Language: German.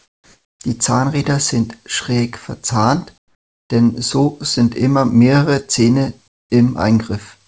Die Zahnräder sind schräg verzahnt, denn so sind immer mehrere Zähne im Eingriff.